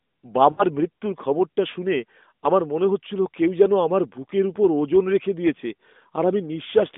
বাবার মৃত্যুর খবরটা শুনে আমার মনে হচ্ছিল কেউ যেন আমার বুকের ওপর ওজন রেখে দিয়েছে আর আমি নিঃশ্বাস